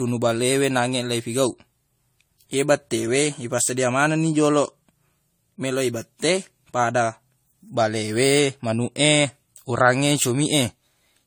tunu bale we nangnge leifegauq ye bette we ifassedia manenni joloq meloq ibette fada bale we manuq e urangnge comiq e